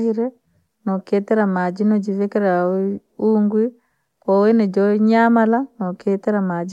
nakitira maji nojivikira ou- ungwi koowire joonyamala nokitira maji